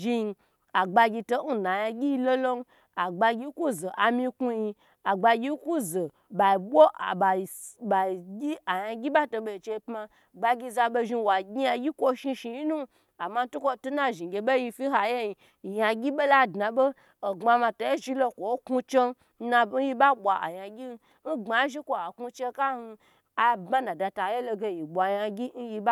zhiyi agbagyi tona ya gyi lo lon agbagyi kwo zo amiknuyi agbagyi kuo zo bai bwo bwi gyi ayagyi nba ho bo mcheyi pma, gbagyi zabo zhn wa gyi yagi kwo shi shi yi nu ntukwo tu na zhi gye bo yifi hayi yegin yan gyi bo la dna ba ogbmaato zhilo ngbma zhn kwa kuch kahi ab mada to ya bge yi bwa ya gyi